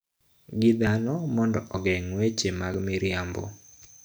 Gi dhano mondo ogeng' weche mag miriambo